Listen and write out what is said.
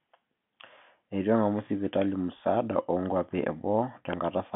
Eitu eng'amu sipitali musaada o nkuapi eboo tenkata